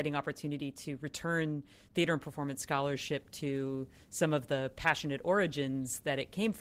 opportunity to return theater and performance scholarship to some of the passionate origins that it came from,